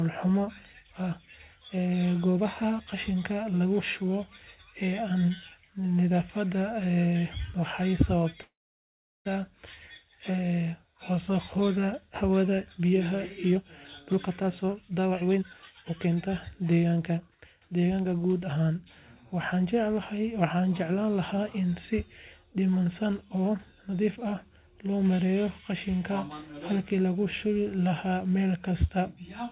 nolol xumo ah. Goobaha qashinka lagu shubo ee aan nidaamsanayn waxay sababaan wasakhowga hawada, biyaha iyo dhulka taasoo dhaawac weyn u keenta deegaanka guud ahaan. Waxaan jeclaan lahaa in si nidaamsan oo nadiif ah loo maareeyo qashinka halkii lagu shubi lahaa meel kasta.